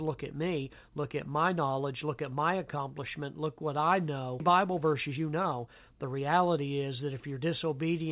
Look at me, look at my knowledge, look at my accomplishment, look what I know. Bible verses you know. The reality is that if you're disobedient